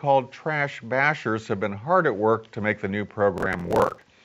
called trash bashers, have been hard at work to make the new program work.